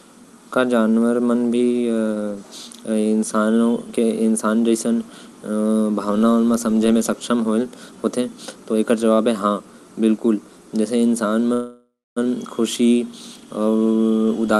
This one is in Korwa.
हव हमन जैसा ओहोमन सब समझथे। ओमनो के अंदर भावना होथे। ओहो मन इंसान मन जैसा सब समझथे। गुस्सा